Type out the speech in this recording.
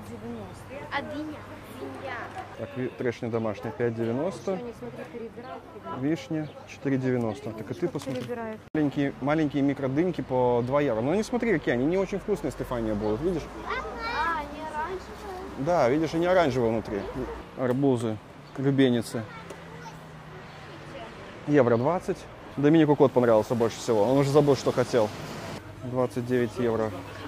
А дыня? дыня. Так, трешня домашняя 5,90. Вишня 4,90. Так и а ты посмотри. Перебирает. Маленькие, маленькие микродымки по 2 евро. Но ну, не смотри, какие они не очень вкусные, Стефания, будут, видишь? А, они оранжевые? Да, видишь, они оранжевые внутри. Арбузы, рыбеницы. Евро 20. Доминику Кот понравился больше всего. Он уже забыл, что хотел. 29 евро.